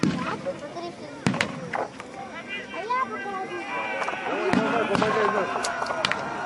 Еще